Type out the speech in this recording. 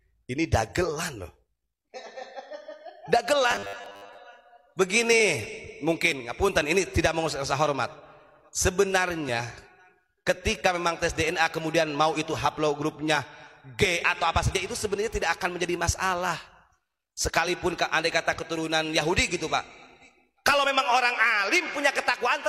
Ini dagelan loh. Dagelan. Begini, mungkin ngapunten ini tidak mengusir rasa hormat. Sebenarnya ketika memang tes DNA kemudian mau itu haplogrupnya G atau apa saja itu sebenarnya tidak akan menjadi masalah. Sekalipun ke andai kata keturunan Yahudi gitu Pak. Kalau memang orang alim punya ketakwaan